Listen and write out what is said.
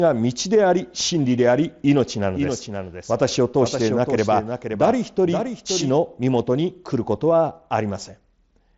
が道であり真理であり命なのです私を通してなければ誰一人父の身元に来ることはありません